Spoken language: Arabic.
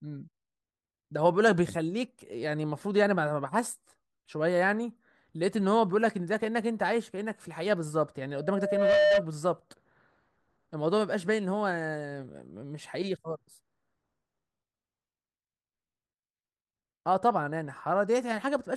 امم ده هو بيقول لك بيخليك يعني المفروض يعني بعد ما بحثت شويه يعني لقيت ان هو بيقول لك ان ده كانك انت عايش كانك في الحقيقه بالظبط يعني قدامك ده كانه ظهر قدامك بالظبط الموضوع ما بيبقاش باين ان هو آه، م- مش حقيقي خالص اه طبعا يعني الحراره ديت يعني حاجه ما بتبقاش